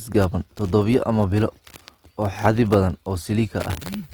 gaaban (toddobaadyo ama bilo) oo xaddi badan oo silica ah.